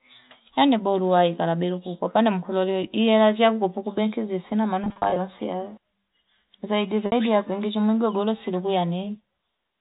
Yani bori wai karabelu kuku hapana mkuloloi i yela nja kuku benki zi sina manufaa yoose naona zaidi zaidi yaku ndichi mugogoro siliku yane.